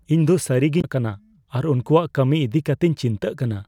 ᱤᱧ ᱫᱚ ᱥᱟᱹᱨᱤᱜᱮᱧ ᱠᱟᱱᱟ ᱟᱨ ᱩᱱᱠᱩᱣᱟᱜ ᱠᱟᱹᱢᱤ ᱤᱫᱤ ᱠᱟᱛᱮᱧ ᱪᱤᱱᱛᱟᱹᱜ ᱠᱟᱱᱟ ᱾